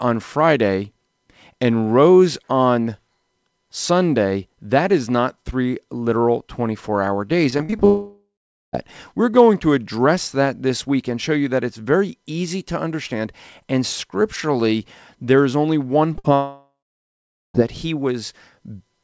on Friday and rose on Sunday, that is not three literal 24 hour days. And people that. We're going to address that this week and show you that it's very easy to understand. And scripturally, there is only one possibility, that he was